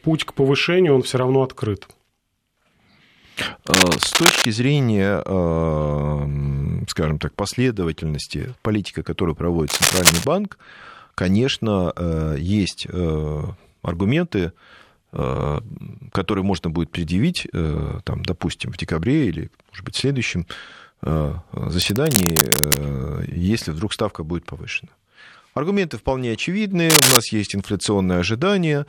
путь к повышению, он все равно открыт? С точки зрения, скажем так, последовательности политика, которую проводит Центральный банк, конечно, э, есть э, аргументы, э, которые можно будет предъявить, там, допустим, в декабре или, может быть, в следующем заседании, если вдруг ставка будет повышена. Аргументы вполне очевидные. У нас есть инфляционные ожидания.